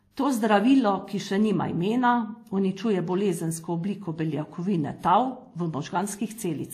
To zdravilo, ki še nima imena, uničuje bolezensko obliko beljakovine tau v možganskih celicah.